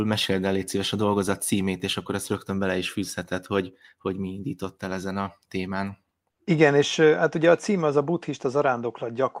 Meséld el, a dolgozat címét, és akkor ezt rögtön bele is fűzheted, hogy, hogy mi indított el ezen a témán. Igen, és hát ugye a cím az a buddhista zarándoklat